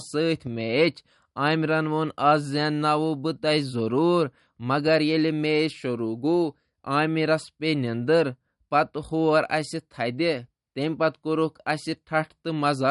Match, عامیرَن ووٚن اَسہِ، اَز زیٖنِو أسۍ میچ، مگر سُہ گوٚو شۄنٛگِتھ تہٕ أسۍ ہوٗر میچ۔